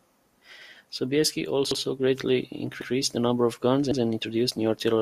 Sobieski also greatly increased the number of guns and introduced new artillery